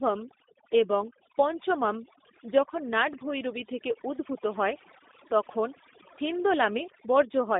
এবং পঞ্চমম যখন নাটভৈরবী থেকে উদ্ভূত হয় তখন হিন্দোলামে বর্জ্য হয়।